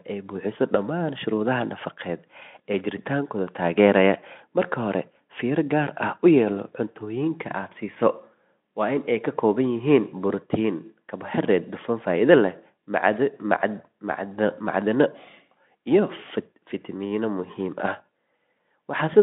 ay buuxiso dhammaan shuruudaha nafaqeed ee jiritaankooda taageeraya. Marka hore, fiiro gaar ah u yeelo cuntooyinka aad siiso. Waa in ay ka kooban yihiin borotiin, karbohaydarayt, dufan faa’iido leh, macdano iyo fiitamiino muhiim ah. Waxaa